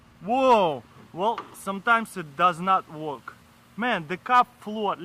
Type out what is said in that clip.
Whoa! Well, sometimes it does not work. Man, the cup flew at